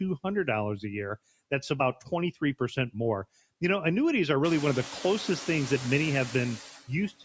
a year. That's about 23% more. You know, annuities are really one of the closest things that many have been used to